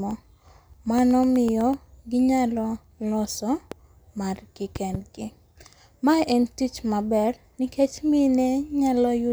mano miyo ginyalo loso margi kendgi. Mae en tich maber, nikech mine nyalo